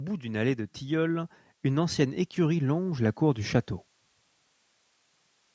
bout d'une allée de tilleuls, une ancienne écurie longe la cour du château.